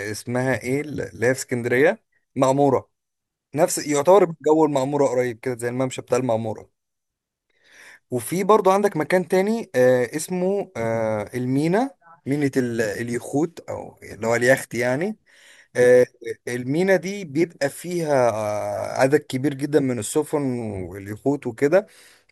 اسمها ايه اللي هي في اسكندريه المعموره نفس يعتبر جو المعموره قريب كده زي الممشى بتاع المعموره وفي برضو عندك مكان تاني آه، اسمه آه، المينا مينة ال- اليخوت او اللي هو اليخت يعني آه، المينا دي بيبقى فيها آه، عدد كبير جدا من السفن واليخوت وكده